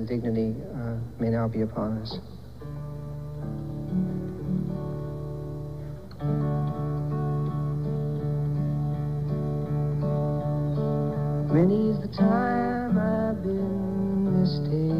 dignity uh, may now be upon us. Many's the time I've been mistaken